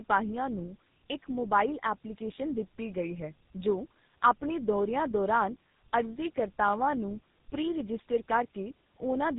ਸਿਪਾਹੀਆਂ ਨੂੰ ਇੱਕ ਮੋਬਾਇਲ ਐਪਲੀਕੇਸ਼ਨ ਦਿੱਤੀ ਗਈ ਹੈ, ਜੋ ਆਪਣੇ ਦੌਰਿਆਂ ਦੌਰਾਨ, ਅਰਜ਼ੀ ਕਰਤਾਵਾਂ ਨੂੰ ਪ੍ਰੀ ਰਜਿਸਟਰ ਕਰਕੇ ਉਹਨਾਂ ਦੀ